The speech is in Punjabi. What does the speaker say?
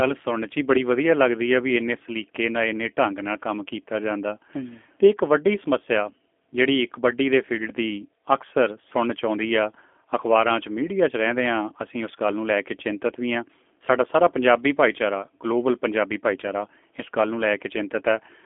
ਗੱਲ ਸੁਣਨ 'ਚ ਹੀ ਬੜੀ ਵਧੀਆ ਲੱਗਦੀ ਆ ਵੀ ਇੰਨੇ ਸਲੀਕੇ ਨਾਲ ਇੰਨੇ ਢੰਗ ਨਾਲ ਕੰਮ ਕੀਤਾ ਜਾਂਦਾ ਤੇ ਇੱਕ ਵੱਡੀ ਸਮੱਸਿਆ ਜਿਹੜੀ ਕਬੱਡੀ ਦੇ ਫੀਲਡ ਦੀ ਅਕਸਰ ਸੁਣਨ 'ਚ ਆਉਂਦੀ ਆ ਅਖਬਾਰਾਂ 'ਚ ਮੀਡੀਆ 'ਚ ਰਹਿੰਦੇ ਆ ਅਸੀਂ ਉਸ ਗੱਲ ਨੂੰ ਲੈ ਕੇ ਚਿੰਤਤ ਵੀ ਆ ਸਾਡਾ ਸਾਰਾ ਪੰਜਾਬੀ ਭਾਈਚਾਰਾ ਗਲੋਬਲ ਪੰਜਾਬੀ ਭਾਈਚਾਰਾ ਇਸ ਗੱਲ ਨੂੰ ਲੈ ਕੇ ਚਿੰਤਤ ਹੈ